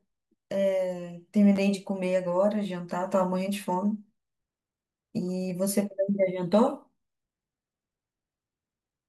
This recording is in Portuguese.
é, terminei de comer agora, jantar, tava morrendo de fome. E você já jantou?